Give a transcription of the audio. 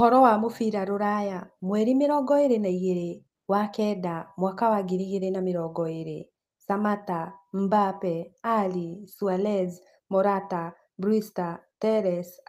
Ũhoro wa mũbira rũraya mwerĩ mĩrongo ĩĩrĩ na igĩrĩ wa-kenda mwaka wa ngiri igĩrĩ na mĩrongo ĩĩrĩ: Samatta, Mbappe, Alli, Suarez, Morata, Brewster, Telles,